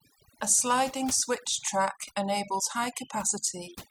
A sliding switch track enables high-capacity,